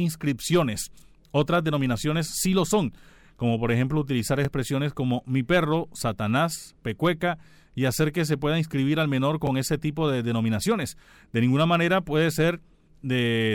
inscripciones. Otras denominaciones sí lo son, como por ejemplo utilizar expresiones como mi perro, Satanás, pecueca, y hacer que se pueda inscribir al menor con ese tipo de denominaciones. De ninguna manera puede ser de,